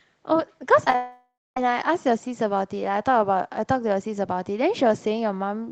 oh because I in I asked your sis about it I talked I talked to your sis about it then your mum